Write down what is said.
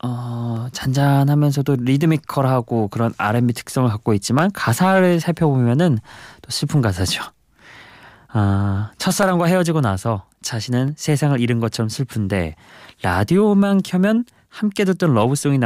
어, 잔잔하면서도 리드미컬하고 그런 R&B 특성을 갖고 있지만 가사를 살펴보면은 또 슬픈 가사죠. 아, 첫사랑과 헤어지고 나서 자신은 세상을 잃은 것처럼 슬픈데 라디오만 켜면 함께 듣던 러브송이